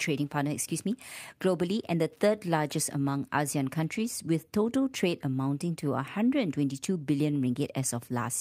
trading partner, excuse me, globally, and the third largest among ASEAN countries, with total trade amounting to 122 billion ringgit as of last